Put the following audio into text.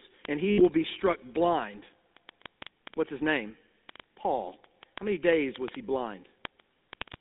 And he will be struck blind. What's his name? Paul. How many days was he blind?